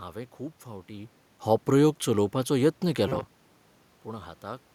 हांवें खूब फावटीं हो प्रयोग चलोवपाचो यत्न केलो , पूण हाताक